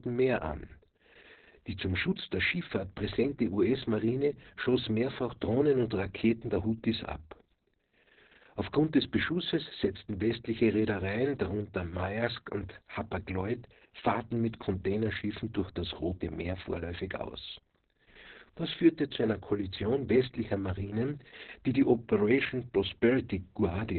Meer an. Die zum Schutz der Schifffahrt präsente US-Marine schoss mehrfach Drohnen und Raketen der Houthis ab. Aufgrund des Beschusses setzten westliche Reedereien, darunter Maersk und Hapag-Lloyd, Fahrten mit Containerschiffen durch das Rote Meer vorläufig aus. Das führte zu einer Koalition westlicher Marinen, die die Operation Prosperity Guardian